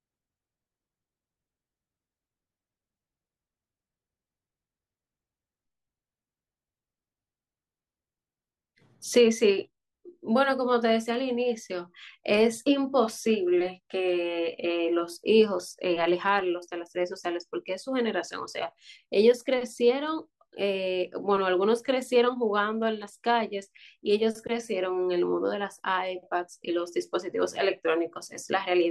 Sí, sí. Bueno, como te decía al inicio, es imposible que eh, los hijos eh, alejarlos de las redes sociales porque es su generación. O sea, ellos crecieron, eh, bueno, algunos crecieron jugando en las calles y ellos crecieron en el mundo de las iPads y los dispositivos electrónicos. Es la realidad.